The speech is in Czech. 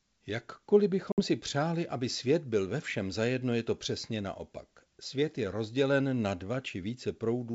Jakkoliv bychom si přáli, aby svět byl ve všem zajedno, je to přesně naopak. Svět je rozdělen na dva či více proudů